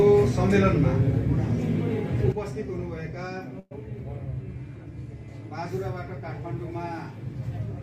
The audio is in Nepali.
सम्मेलनमा उपस्थित हुनुभएका बाजुराबाट काठमाडौँमा